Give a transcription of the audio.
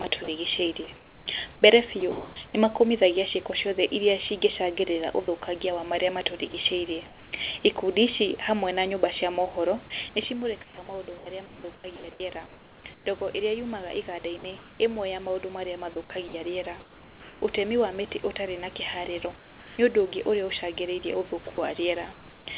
matũrigicĩirie. Mbere biũ, nĩ makomithagia ciĩko ciothe iria cingĩcangĩrĩra ũthũkangia wa marĩa matũrigicĩirie, ikundi ici hamwe na nyũmba cia mohoro, nĩ cimũrĩkaga maũndũ marĩa mathũkagia rĩera, ndogo ĩrĩa yumaga iganda-inĩ ĩmwe ya marĩa mathũkagia rĩera, ũtemi wa mĩtĩ ũtarĩ na kĩharĩro, nĩ ũndũ ũngĩ ũrĩa ũcangĩrĩirie ũthũku wa rĩera,